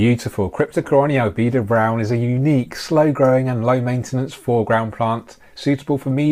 beautiful Cryptocoryne albida brown is a unique, slow-growing and low-maintenance foreground plant suitable for